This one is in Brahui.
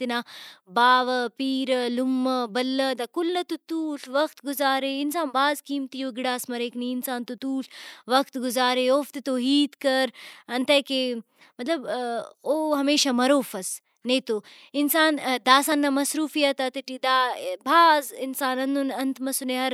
تینا باوہ پیرہ لمہ بلہ دا کل تو تول وخت گزارے انسان بھاز قیمتیئو گڑاس مریک نی انسا ن تو تول وخت گزارے اوفتے تو ہیت کر انتئے کہ مطلب او ہمیشہ مروفس نے تو انسان دا سہ ہندا مصروفیتاتے ٹی دا بھاز انسان ہندن انت مسنے ہر